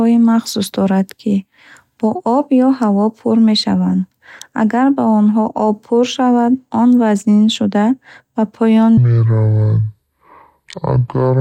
махсус дорад, ки бо об ё ҳаво пур мешаванд. Агар ба онҳо об пур шавад, он вазнин шуда, ба поён меравад. Агар